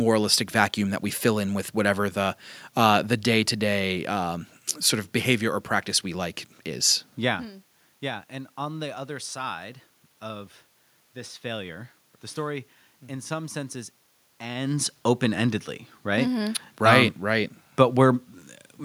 moralistic vacuum that we fill in with whatever the uh, the day to day sort of behavior or practice we like is. Yeah, hmm. yeah. And on the other side of this failure, the story, mm. in some senses, ends open endedly. Right. Mm-hmm. Um, right. Um, right. But we're